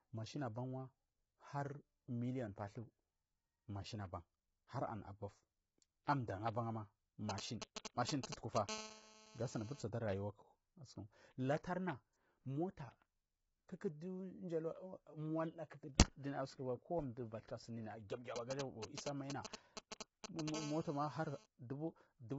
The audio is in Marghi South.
mashi abangwa milliyan pathuagasu mashin aban har an above mashin, mashin tutuku fa du tsadar rayuwaku gasuku latarina mota kukudu mulda kuku duya gibu gibu kowa bathuka sunya dunaya ivur mbubu isa maina motama dubu